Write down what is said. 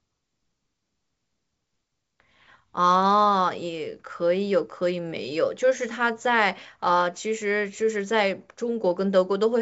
哦，也可以有，可以没有，就是它在啊，其实就是在中国跟德国都会